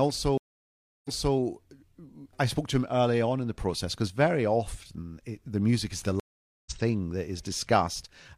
also I spoke to him early on in the process because very often it, the music is the last thing that is discussed